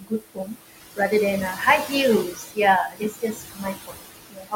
good foam rather than uh high heels ya that's just my point ya how